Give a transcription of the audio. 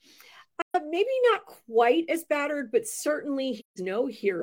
Uh, maybe not quite as battered, but certainly he's no hero.